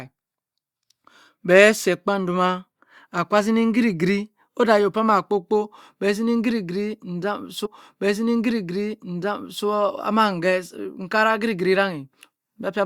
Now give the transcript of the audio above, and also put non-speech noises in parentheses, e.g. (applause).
beh se ekpang duma aka zini ngri gri odey ayo ama kpo kpo beh ngri ngri (unintelligible) nchara giri giri rangha nbia ka